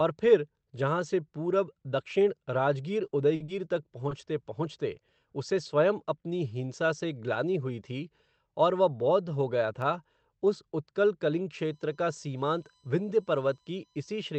और फिर, जहां से पूरब दक्षिण, राजगीर उदयगीर तक पहुँचते पहुँचते, उसे स्वयं अपनी हिंसा से ग्लानि हुई थी, और वह बौद्ध हो गया था, उस उत्कल कलिंग क्षेत्र का सीमांत विंध्य पर्वत की, इसी श्रृंखला